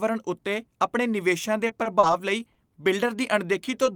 ਉੱਤੇ ਆਪਣੇ ਨਿਵੇਸ਼ਾਂ ਦੇ ਪ੍ਰਭਾਵ ਲਈ ਬਿਲਡਰ ਦੀ ਅਣਦੇਖੀ ਤੋਂ